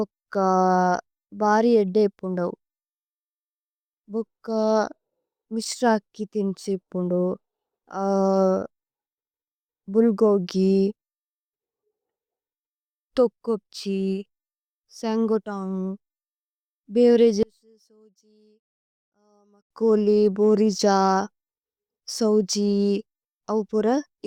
ബോക ബരി അദിപോന്ദോ, ബോക മിശ്ര അക്കി ഥിന്സിപോന്ദോ। ബുല്ഗോഗി, തോകോപ്ഛി, സഏന്ഗോതോന്ഗ് ബേവേരഗേസ്, സോജി। മക്കു, കോലി, ബോരിജ, സോജി, അവപുര